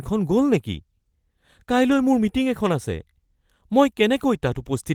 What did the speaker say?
ট্ৰেইনখন গ'ল নেকি? কাইলৈ মোৰ মিটিং এখন আছে, মই কেনেকৈ তাত উপস্থিত